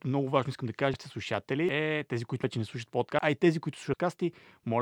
много важно искам да кажа нашите слушатели е тези, които най-вече не слушат подкасти, а и тези, които слушат подкасти, моля